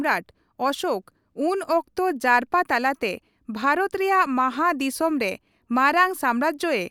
ᱥᱚᱢᱨᱟᱴ ᱚᱥᱳᱠ ᱩᱱ ᱚᱠᱛᱚ ᱡᱟᱨᱯᱟ ᱛᱟᱞᱟᱛᱮ ᱵᱷᱟᱨᱚᱛ ᱨᱮᱭᱟᱜ ᱢᱟᱦᱟ ᱫᱤᱥᱚᱢ ᱨᱮ ᱢᱟᱨᱟᱝ ᱥᱟᱢᱨᱟᱡᱽᱮ